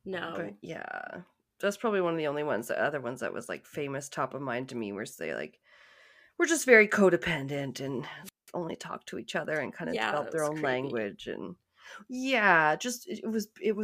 no but yeah that's probably one of the only ones the other ones that was like famous top of mind to me where they like were just very codependent and only talk to each other and kind of yeah, develop their own creepy. language and yeah just it was it was